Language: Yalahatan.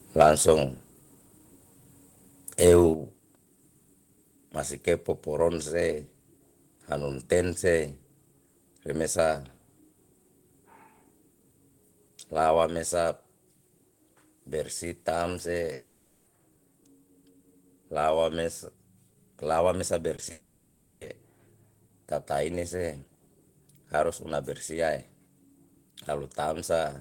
lansung eu masike poporon se hanu nutense remesa lawa mesa bersih tamse lawa mesa bersih tataine se harus una bersih yae kalu tamsa